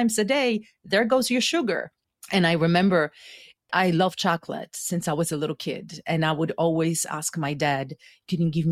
a day, there goes your sugar. And I remember I love chocolate since I was a little kid. And I would always ask my dad, Can you give me